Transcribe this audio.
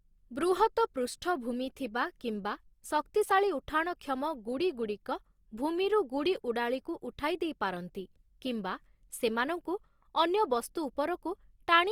ବୃହତ ପୃଷ୍ଠଭୂମି ଥିବା କିମ୍ବା ଶକ୍ତିଶାଳୀ ଉଠାଣକ୍ଷମ ଗୁଡ଼ିଗୁଡ଼ିକ ଭୂମିରୁ ଗୁଡ଼ି-ଉଡ଼ାଳିକୁ ଉଠାଇ ଦେଇ ପାରନ୍ତି କିମ୍ବା ସେମାନଙ୍କୁ ଅନ୍ୟ ବସ୍ତୁ ଉପରକୁ ଟାଣି